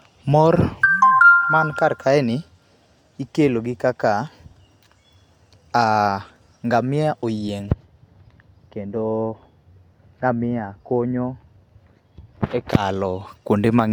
Mor man kar kae ni ikelo gi kaka ngamia oyieng kendo ngamia konyo e kalo kuond